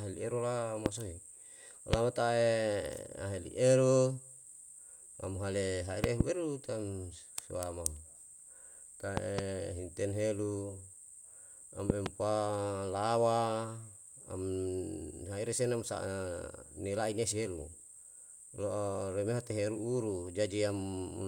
mahel ero lamasa he, lamatae na eheli eru am hale haere eru tam suama, ta'e himten helu, lam rempa lawa, tam haere nam sa'e nilae nesi helu. Lo'o reme hate eru ulu jadi yam